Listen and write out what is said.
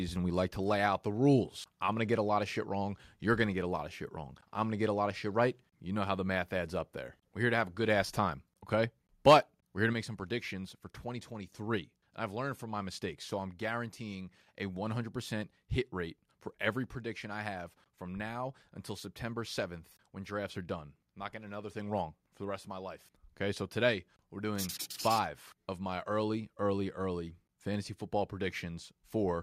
season, we like to lay out the rules. I'm going to get a lot of shit wrong. You're going to get a lot of shit wrong. I'm going to get a lot of shit right. You know how the math adds up there. We're here to have a good ass time, okay? But we're here to make some predictions for 2023. I've learned from my mistakes, so I'm guaranteeing a 100% hit rate for every prediction I have from now until September 7th when drafts are done. I'm not getting another thing wrong for the rest of my life. Okay, so today we're doing five of my early, early, early fantasy football predictions for